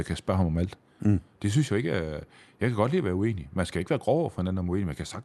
jeg kan spørge ham om alt. Mm. Det synes jeg ikke er... Jeg kan godt lide at være uenig. Man skal ikke være grov over for hinanden er uenig. Man kan sagtens